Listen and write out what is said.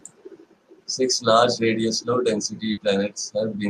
Six large-radius low-density planets have been